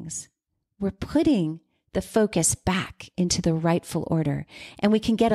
things, we're putting the focus back into the rightful order and we can get